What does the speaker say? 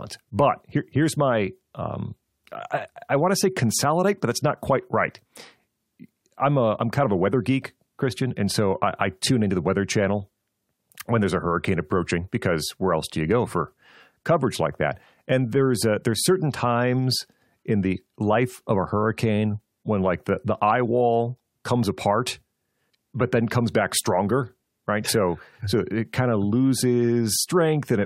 but here, here's my um, I, I want to say consolidate, but that's not quite right. I'm a I'm kind of a weather geek, Christian. And so I, I tune into the Weather Channel when there's a hurricane approaching because where else do you go for coverage like that? And there's a, there's certain times in the life of a hurricane when like the the eye wall comes apart, but then comes back stronger, right? So so it kind of loses strength and it